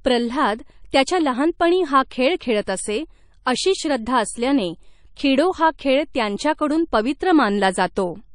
प्रह्लाद त्याच्या लहानपणी हा खेळ खेळत असे अशी श्रद्धा असल्याने खिडो हा खेळ त्यांच्याकडून पवित्र मानला जातो.